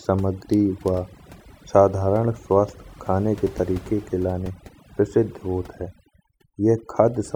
सामग्री व साधारण स्वस्थ खाने के तरीके के लिए प्रसिद्ध होती है। यह खाद्य